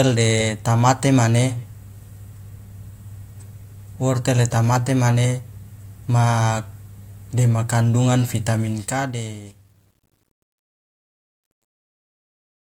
de tamate mane wortel de tamate mane ma dema kandungan vitamin k de sokomanege.